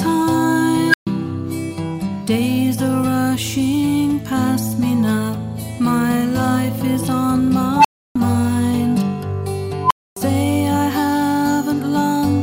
time. Day